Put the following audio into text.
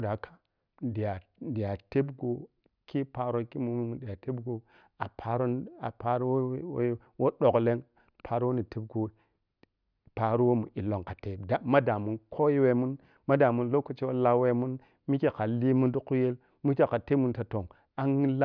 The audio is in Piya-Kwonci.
haka nidiya tebgo a paro, aparo weh weh ɓukhen, paro weh na tebgon paro weh mu illon katei da madamu koyo memu, madamun lokaci weh lemun mikhe ka limun ti khuyel mikhe ka tebmun ta toh anghe